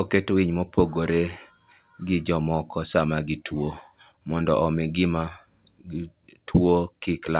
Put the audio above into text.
oket winy mopogore gi jomamoko sama gituwo, mondo omi gimi tuwono kik